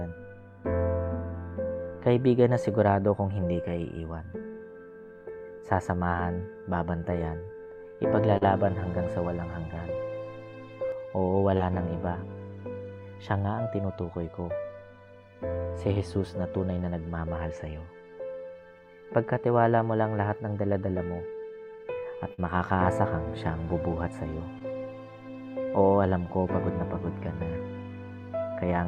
Kaibigan na sigurado kung hindi ka iiwan. Sasamahan, babantayan, ipaglalaban hanggang sa walang hanggan. Oo, wala nang iba. Siya nga ang tinutukoy ko. Si Jesus na tunay na nagmamahal sa iyo. Pagkatiwala mo lang lahat ng daladala mo at makakaasa kang siya ang bubuhat sa iyo. Oo, alam ko pagod na pagod ka na. Kaya